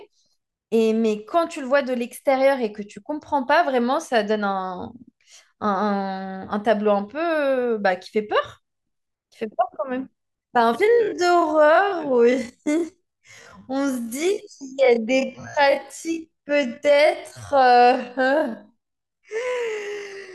Et, mais quand tu le vois de l'extérieur et que tu comprends pas vraiment, ça donne un, un, un tableau un peu euh, bah, qui fait peur, qui fait peur quand même. Bah, un film d'horreur, oui. On se dit qu'il y a des pratiques peut-être euh,